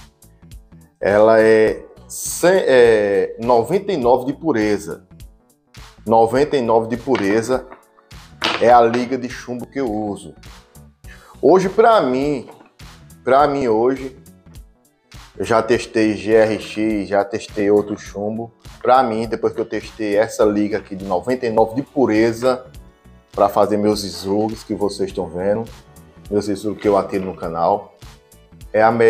Ela é, 100, é 99 de pureza. 99 de pureza é a liga de chumbo que eu uso. Hoje para mim, para mim hoje, eu já testei GRX, já testei outro chumbo. Para mim, depois que eu testei essa liga aqui de 99 de pureza, para fazer meus slugs que vocês estão vendo, meus slugs que eu atiro no canal. É a